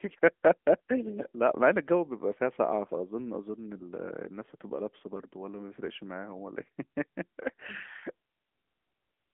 لا مع ان الجو بيبقى فيها سقعه فاظن اظن ال- الناس هتبقى لابسه برضو ولا ما بيفرقش معاهم ولا ايه